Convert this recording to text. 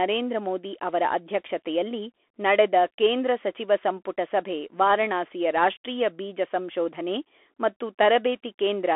ನರೇಂದ್ರ ಮೋದಿ ಅವರ ಅಧ್ಯಕ್ಷತೆಯಲ್ಲಿ ನಡೆದ ಕೇಂದ್ರ ಸಚಿವ ಸಂಪುಟ ಸಭೆ ವಾರಾಣಸಿಯ ರಾಷ್ಟ್ರೀಯ ಬೀಜ ಸಂಶೋಧನೆ ಮತ್ತು ತರಬೇತಿ ಕೇಂದ್ರ